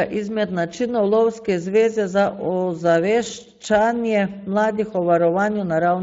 izmed načinov lovske zveze za ozaveščanje mladih o varovanju